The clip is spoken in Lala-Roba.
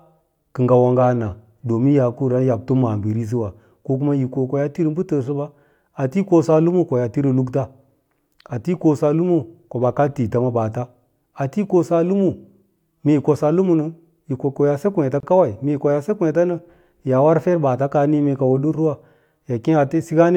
kɚ ngɚ ngaa na domin ki yaa kura yabto maa biri lisiwa, ko kuma yi ko ko yaa tiri bɚ bɚ tɚɚsɚsɚba ate yi kosaa lumu koyaa tiri lakta, ate yi kosa lumu ko ɓaa kad tiita ma ɓaata, ate yi kosaa lumu, mee ko yaa se kweeta. k kawai, mee ko yaase kwêêta nɚ yaa war for baata kɚ ɓaa ko durna yi kee sikaane